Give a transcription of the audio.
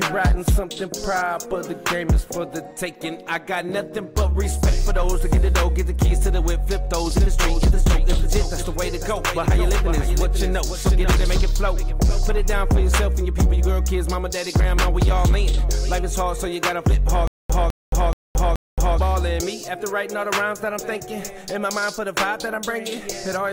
writing something proper. The game is for the taking. I got nothing but respect for those that get it dough, get the keys to the whip, flip those in the street. If this coke is legit, that's the way to go. But how you living is what you know. So get it and make it flow. Put it down for yourself and your people, your girl, kids, mama, daddy, grandma. We all in. Life is hard, so you gotta flip hard, balling. me. After writing all the rhymes that I'm thinking, in my mind for the vibe that I'm bringing, it always